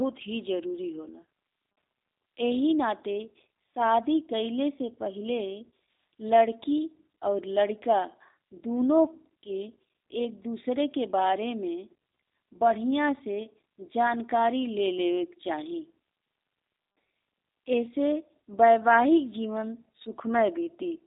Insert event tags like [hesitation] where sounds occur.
बहुत ही जरूरी होला। एहि नाते शादी कइले से पहिले लड़की और लड़िका दुनो [hesitation] के एक दूसरे के बारे में बढ़िया से जानकारी ले लेवेके चाही [hesitation] एसे वैवाहिक जीवन सुखमय बीती।